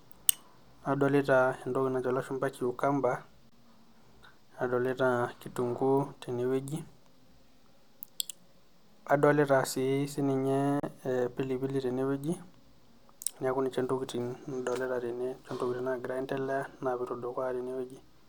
nadolta entoki nanjo cucumber tenewueji ,adolta si sininye pilipili tene neaku ninche ntokitin nagira aendelea neaku